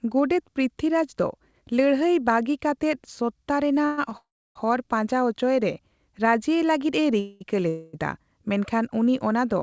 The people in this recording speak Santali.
ᱜᱚᱰᱮᱛ ᱯᱨᱤᱛᱷᱤᱨᱟᱡᱽ ᱫᱚ ᱞᱟᱹᱲᱦᱟᱹᱭ ᱵᱟᱹᱜᱤ ᱠᱟᱛᱮᱫ ᱥᱚᱛᱭᱟ ᱨᱮᱱᱟᱜ ᱦᱚᱨ ᱯᱟᱸᱡᱟ ᱚᱪᱳᱭᱮᱨᱮ ᱨᱟᱹᱡᱤᱭᱮ ᱞᱟᱹᱜᱤᱫ ᱮ ᱨᱤᱠᱟᱹ ᱞᱮᱫᱟ, ᱢᱮᱱᱠᱷᱟᱱ ᱩᱱᱤ ᱚᱱᱟ ᱫᱚ